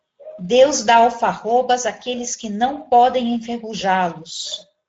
Deus dá alfarrobas àqueles que não podem enferrujá-los.